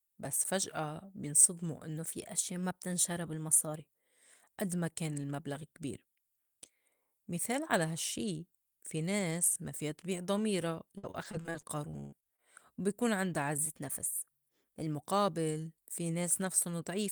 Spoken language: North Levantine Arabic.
بس فجأة ينصدموا إنّو في أشيا ما بتنشرى بالمصاري أد ما كان المبلغ كبير. مثال على هالشّي، في ناس ما فيا تبيع ضميرا لو أخد مال قارون وبيكون عِندا عِزّت نفس، بالمُقابل في ناس نفسُن ضعيفة